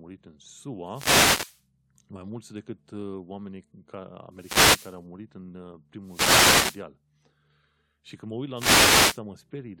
murit în SUA, mai mulți decât uh, oamenii ca, americanii care au murit în primul război mondial. Și când mă uit la numerele astea, mă sperii de